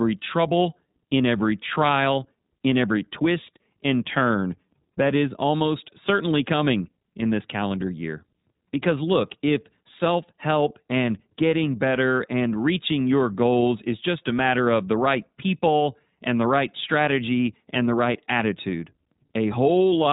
trouble, in every trial, in every twist and turn that is almost certainly coming in this calendar year. Because look, if self help and getting better and reaching your goals is just a matter of the right people and the right strategy and the right attitude, a whole lot